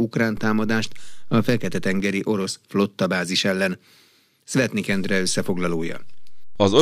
ukrán támadást a Fekete-tengeri orosz flottabázis ellen. Svetnik Endre összefoglalója. Az